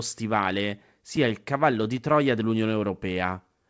stivale sia il cavallo di Troia dell'Unione Europea.